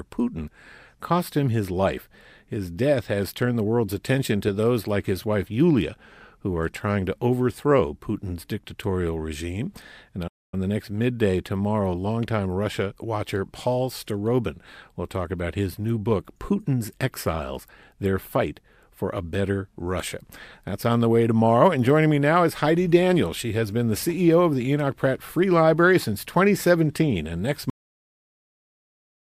Putin cost him his life. His death has turned the world's attention to those like his wife Yulia who are trying to overthrow Putin's dictatorial regime. And on the next midday tomorrow, longtime Russia watcher Paul Starobin will talk about his new book, Putin's Exiles Their Fight for a better Russia. That's on the way tomorrow. And joining me now is Heidi Daniel. She has been the CEO of the Enoch Pratt Free Library since 2017. And next